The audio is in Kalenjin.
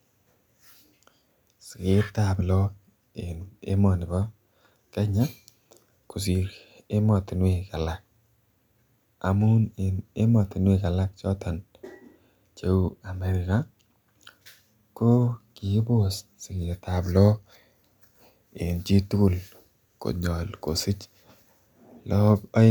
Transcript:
sigetab look en emonibo Kenya kosir emotinwek alak amun en emotinwek alak choton che uu america ko kikibos sigetab look en chitugul konyol kosich look oeng